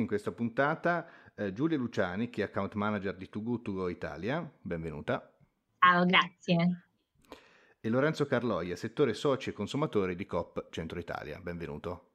in questa puntata eh, Giulia Luciani, che è account manager di Too Good To Go Italia. Benvenuta. Ciao, grazie. E Lorenzo Carloia, settore soci e consumatore di COP Centro Italia. Benvenuto.